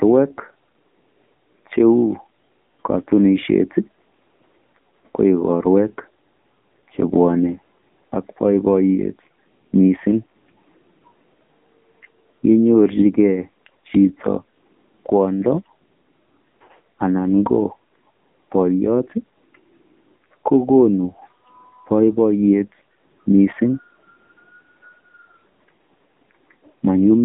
Igorwek cheu katunishet koikorwek chebwanen ak baibaiyet mising inyorchigei Chito kwondo anan ko bayat kokonu baibaiyet mising manyun